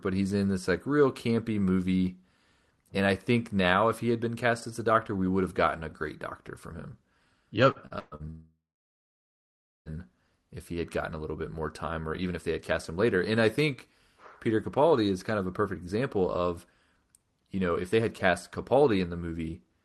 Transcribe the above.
but he's in this like real campy movie. And I think now, if he had been cast as the Doctor, we would have gotten a great Doctor from him. Yep. Um, been if he had gotten a little bit more time, or even if they had cast him later. And I think Peter Capaldi is kind of a perfect example of, you know, if they had cast Capaldi in the movie,